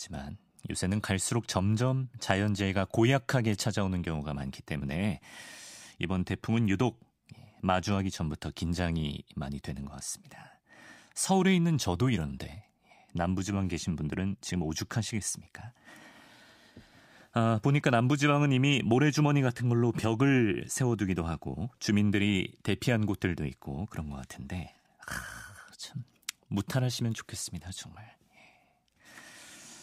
하지만 요새는 갈수록 점점 자연재해가 고약하게 찾아오는 경우가 많기 때문에 이번 태풍은 유독 예, 마주하기 전부터 긴장이 많이 되는 것 같습니다. 서울에 있는 저도 이런데 예, 남부지방 계신 분들은 지금 오죽하시겠습니까? 아, 보니까 남부지방은 이미 모래주머니 같은 걸로 벽을 세워두기도 하고 주민들이 대피한 곳들도 있고 그런 것 같은데 아, 참 무탈하시면 좋겠습니다. 정말. 예.